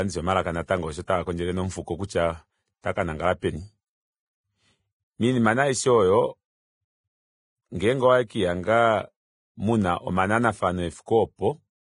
omalaka tavakondjele omufuko kutya otakanangala peni moinima nee aishe oyo ngenge owekiihanga muana omananafano efiko oopo